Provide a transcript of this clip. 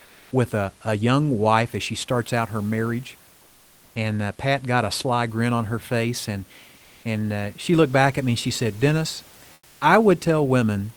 with a, a young wife as she starts out her marriage? And uh, Pat got a sly grin on her face, and, and uh, she looked back at me and she said, Dennis, I would tell women